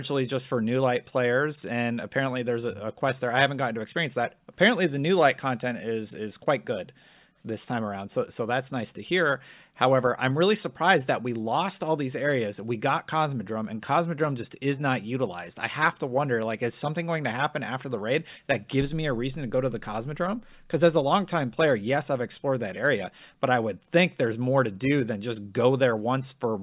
largely just for new light players, and apparently there's a, a, quest there. I haven't gotten to experience that. Apparently the new light content is is quite good this time around, so so that's nice to hear. However, I'm really surprised that we lost all these areas. We got Cosmodrome, and Cosmodrome just is not utilized. I have to wonder, like, is something going to happen after the raid that gives me a reason to go to the Cosmodrome? Because as a longtime player, yes, I've explored that area, but I would think there's more to do than just go there once for